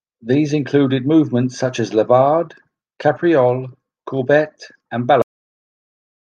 These included movements such as levade, capriole, courbette, and